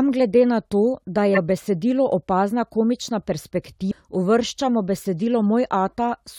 glede na to, da je v besedilu opazna komična perspektiva, uvrščamo besedilo Moj ata,